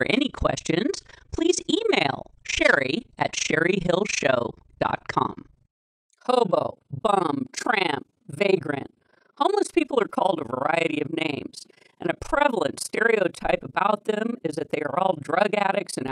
any questions, please email sherry at sherryhillshow.com. Hobo, bum, tramp, vagrant. Homeless people are called a variety of names, and a prevalent stereotype about them is that they are all drug addicts and